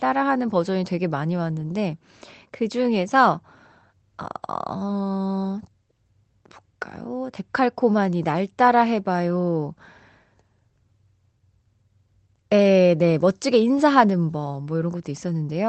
따라하는 버전이 되게 많이 왔는데 그 중에서 어, 볼까요? 데칼코마니 날 따라 해봐요. 에, 네, 멋지게 인사하는 법, 뭐 이런 것도 있었는데요.